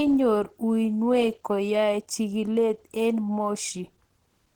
kinyor uinwechu koyae chigilet en Moshi